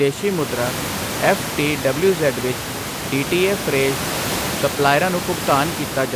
ਵਿਦੇਸ਼ੀ ਮੁਦਰਾ ਐਫਟੀਡਬਲਿਊਜ਼ੈੱਡ ਵਿਚ ਡੀਟੀਏਫ੍ਰੇਜ਼ ਸਪਲਾਇਰਾਂ ਨੂੰ ਭੁਗਤਾਨ ਕੀਤਾ